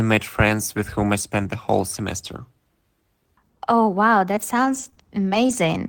made friends with whom I spent the whole semester. Oh, wow, that sounds amazing.